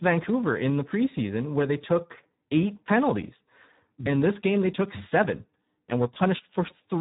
Vancouver in the preseason where they took eight penalties. Mm-hmm. In this game, they took seven and were punished for three